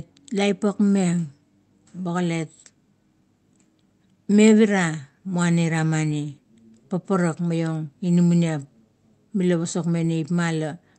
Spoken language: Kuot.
laipakmeng ba ga lait mevar; muana iramani? Paparak maiong inamanip, mila pasokmeng neipma,